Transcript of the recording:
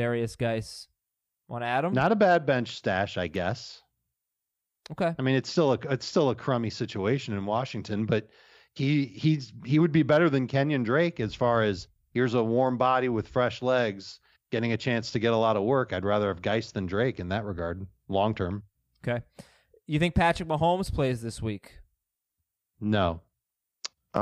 Derrius Guice. Want to add him? Not a bad bench stash, I guess. Okay. I mean, it's still a it's still a crummy situation in Washington, but he he's he would be better than Kenyan Drake as far as here's a warm body with fresh legs getting a chance to get a lot of work. I'd rather have Guice than Drake in that regard, long term. Okay. You think Patrick Mahomes plays this week? No.